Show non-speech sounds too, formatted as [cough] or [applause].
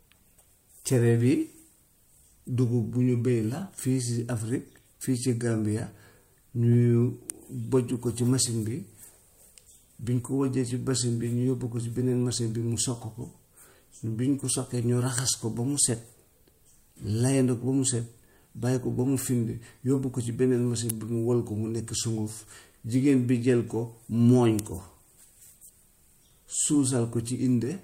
Cere bi dugub bu ñu béy la fii si afrique, fii si gambia, ñu [hesitation] bojj ko ci machine bi, bi ñu ko bojjee si machine bi ñu yóbbu ko si beneen machine bi mu soq ko, bi ñu ko soqee ñu raxas ko ba mu set, leyandi ko ba mu set, bàyyi ko ba mu findi, ñu yóbbu ko si beneen machine bi mu wal ko mu nekk sunguf. Jigéen bi jël ko mooñ ko, [noise] suusal ko si inde,